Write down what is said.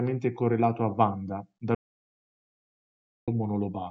correlato a "Vanda", dal mono-lobato.